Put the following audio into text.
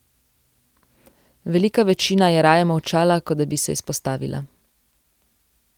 Velika večina je raje molčala, kot da bi se izpostavila.